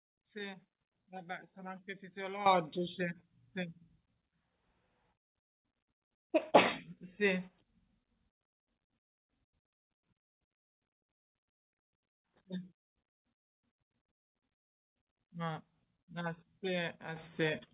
Sì, vabbè, sono anche fisiologici. Sì, sì, sì. Ma, eh sì, eh sì.